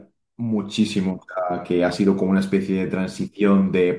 muchísimo, o sea, que ha sido como una especie de transición de